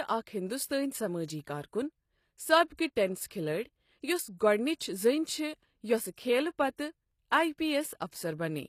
اَکھ ہندوستٲنؠ سمٲجی کارکُن، سٲبقہٕ ٹینس کھلٲڑۍ یۄس گۄڈٕنچ زٔنۍ چھِ یوۄسٕہ کھیل پَتہٕ ایی پی ایٚس اَفسَر بنے۔